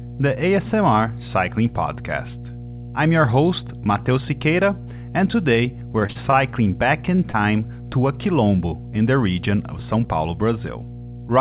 the ASMR Cycling Podcast. I'm your host, Matheus Siqueira, and today we're cycling back in time to a quilombo in the region of São Paulo, Brazil. Right